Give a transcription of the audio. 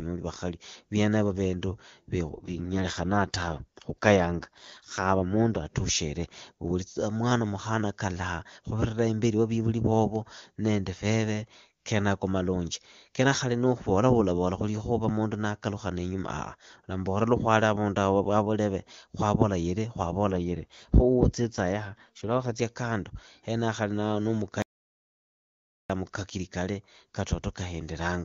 khunyoli vakhali, vyenevo vindu vinyalikhanaa tawe, khukayanga, khava mundu atushile. volitsa mwana mukhana kalaha khuvirila imbeli wa vivuli vovo na veve, kenako malunji, khali nuuvola ulavolakhu likhuva mundu nakalukhana inyuma ah, ulammbora lwa khwali avunduaho ivuleve khwavola yili khwavola yili. Khu hutsitsaa yaha shiulaa wakhatsia kando. henaho khali nuumukaya mu kakilikali, katoto kahindilanga.